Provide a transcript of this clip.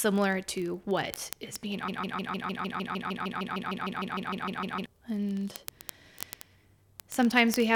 similar to what is being And sometimes we have